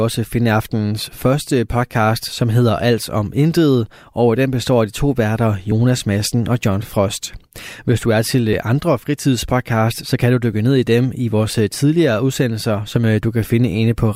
også finde aftenens første podcast, som hedder Alt om Intet, og den består af de to værter, Jonas Madsen og John Frost. Hvis du er til øh, andre fritidspodcast, så kan du dykke ned i dem i vores øh, tidligere udsendelser, som øh, du kan finde inde på